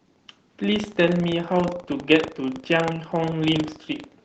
Please Tell Me How to get to Cheang Hong Lim Street